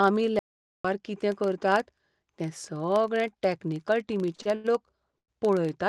आमी लॅपटॉपार कितें करतात ते सगळें टॅक्निकल टिमीचे लोक पळयतात